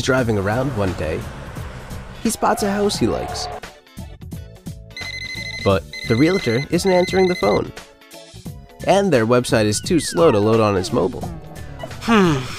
driving around one day, he spots a house he likes. But the realtor isn't answering the phone. And their website is too slow to load on his mobile. Hmm.